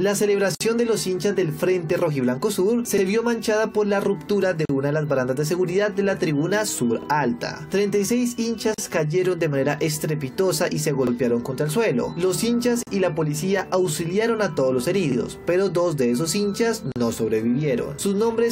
la celebración de los hinchas del Frente Rojiblanco Sur se vio manchada por la ruptura de una de las barandas de seguridad de la tribuna sur alta. 36 hinchas cayeron de manera estrepitosa y se golpearon contra el suelo. Los hinchas y la policía auxiliaron a todos los heridos, pero dos de esos hinchas no sobrevivieron. Sus nombres